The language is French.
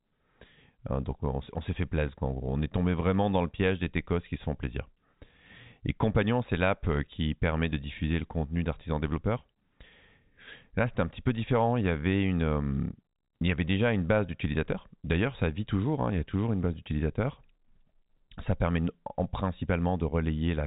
Hein, donc on, s'est fait plaisir, quoi, en gros. On est tombé vraiment dans le piège des techos qui se font plaisir. Et Compagnon, c'est l'app euh, qui permet de diffuser le contenu d'artisans développeurs. Là, c'était un petit peu différent. Il y avait une, euh, il y avait déjà une base d'utilisateurs. D'ailleurs, ça vit toujours. Hein. Il y a toujours une base d'utilisateurs. Ça permet principalement de relayer la